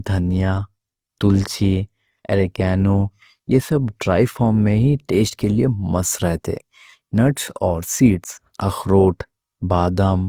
دھنیا، تلسی، اریگانو یہ سب ڈرائی فارم میں ہی ٹیسٹ کے لیے مست رہتے نٹس اور سیڈس، اخروٹ، بادام،